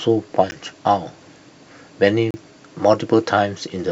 also punched Ow many multiple times in the